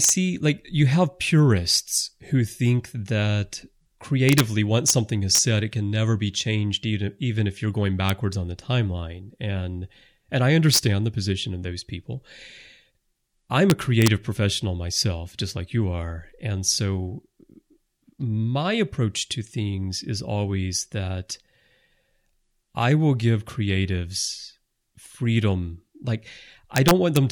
see. Like you have purists who think that creatively, once something is said, it can never be changed, even even if you're going backwards on the timeline. And and I understand the position of those people. I'm a creative professional myself, just like you are, and so my approach to things is always that I will give creatives freedom. Like I don't want them